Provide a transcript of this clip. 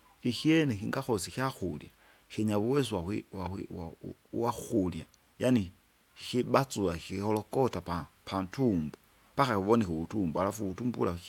kikyene ikingakosa ikyakurya, kinyauweso wakwi- wakwi- wau- uwau- uwakulya, yaani kikibasua kihorokota pa- pantumbo, mpaka uvoneke uvutumbo, alafu uvutumbo wula